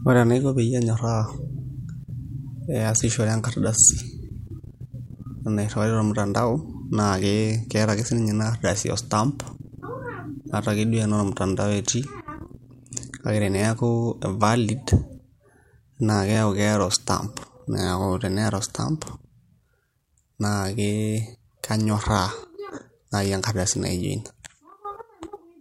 Ore enaiko peyie anyoraa piasishore enkardasi nairiwari tormutandao na ke keeta ake sinye inardasi ostamp atake duo tenaa ormutandao etii , kake teneaku valid naa keaku keeta ostamp neeku teneata ostamp naa ke kanyoraa nai enkardasi naijo ina.